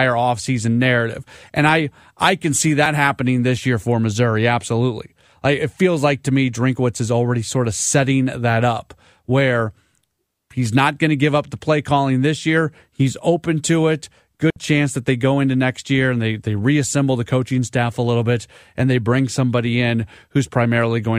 offseason narrative. And I I can see that happening this year for Missouri absolutely. Like it feels like to me Drinkwitz is already sort of setting that up where he's not going to give up the play calling this year. He's open to it good chance that they go into next year and they, they reassemble the coaching staff a little bit and they bring somebody in who's primarily going